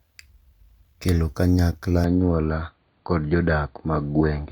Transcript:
Kelo kanyakla anyuola kod jodak mag gwenge